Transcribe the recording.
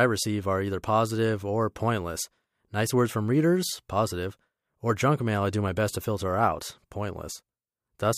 receive are either positive or pointless. Nice words from readers, positive, or junk mail I do my best to filter out, pointless. Thus,